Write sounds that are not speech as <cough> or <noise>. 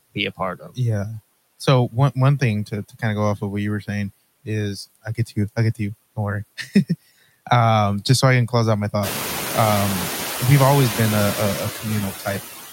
be a part of. Yeah. So one one thing to, to kind of go off of what you were saying is I get to you, I get to you. Don't worry. <laughs> um, just so I can close out my thought. Um, we've always been a, a, a communal type,